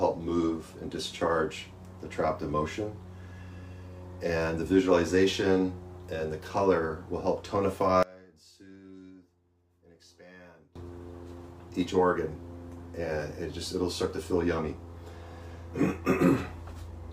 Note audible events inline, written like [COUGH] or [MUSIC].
help move and discharge the trapped emotion. And the visualization and the color will help tonify and soothe and expand each organ. And it just, it'll start to feel yummy. [CLEARS THROAT]